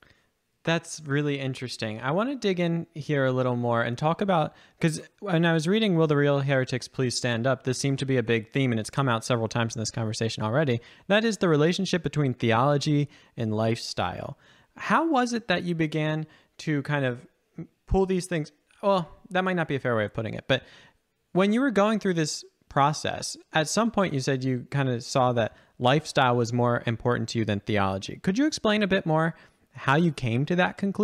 That's really interesting. I want to dig in here a little more and talk about because when I was reading Will the Real Heretics Please Stand Up, this seemed to be a big theme and it's come out several times in this conversation already. That is the relationship between theology and lifestyle. How was it that you began to kind of pull these things? Well, that might not be a fair way of putting it, but when you were going through this process, at some point you said you kind of saw that lifestyle was more important to you than theology. Could you explain a bit more how you came to that conclusion?